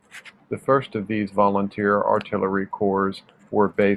The first of these Volunteer Artillery Corps were based